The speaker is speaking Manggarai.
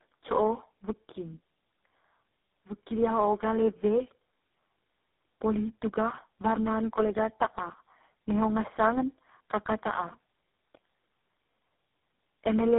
co'o weki'n. Weki diha ho gah lewe poli hitu gah warna'n kole ga ta'a neho ngasang'n kaka ta'a. Eme